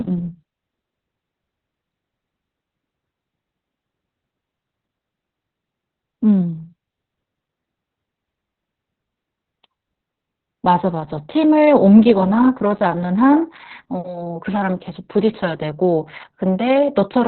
음, 음. 맞아, 맞아. 팀을 옮기거나 그러지 않는 한, 어, 그 사람 계속 부딪혀야 되고. 근데 너처럼